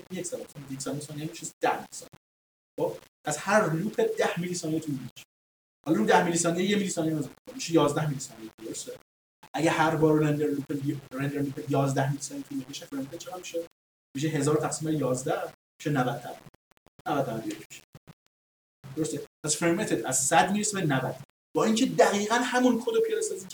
یک یک میشه 10 میلی ثانیه خب از هر لوپ 10 میلی ثانیه طول میکشه حالا رو 10 میلی ثانیه میلی ثانیه اضافه میشه 11 میلی ثانیه درسته اگه هر بار رندر لوپ رندر لوپ 11 میلی ثانیه طول میکشه فریم ریت میشه میشه 1000 تقسیم بر 11 میشه 90 تقریبا 90 میشه درسته از فریم از صد میرسه به 90 با اینکه دقیقا همون کد رو پیاده سازی